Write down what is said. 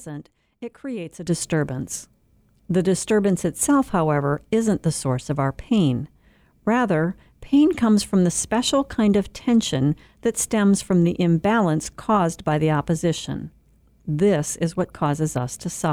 it creates a disturbance. The disturbance itself, however, isn't the source of our pain. Rather, Pain comes from the special kind of tension that stems from the imbalance caused by the opposition. This is what causes us to